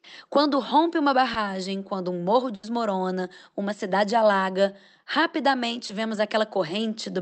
Quando rompe uma barragem, quando um morro desmorona, uma cidade alaga, rapidamente vemos aquela corrente do